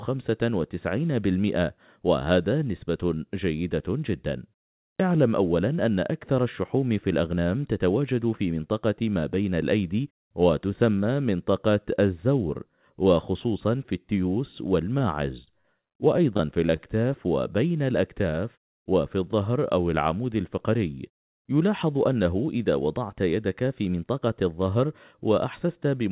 95% وهذا نسبة جيدة جدا. اعلم أولا أن أكثر الشحوم في الأغنام تتواجد في منطقة ما بين الأيدي وتسمى منطقة الزور وخصوصا في التيوس والماعز وأيضا في الأكتاف وبين الأكتاف وفي الظهر أو العمود الفقري يلاحظ أنه إذا وضعت يدك في منطقة الظهر وأحسست